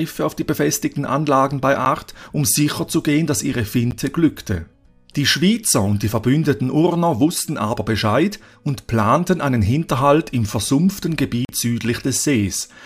auf die befestigten Anlagen bei Art, um sicherzugehen, dass ihre Finte glückte. Die Schweizer und die verbündeten Urner wussten aber Bescheid und planten einen Hinterhalt im versumpften Gebiet südlich des Sees.